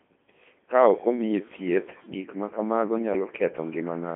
Ka ok omiye thieth, gik ma kamago nyalo ketho ngima